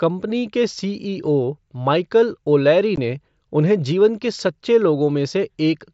company के CEO Michael O'Leary ने उन्हें जीवन के सच्चे लोगों में से एक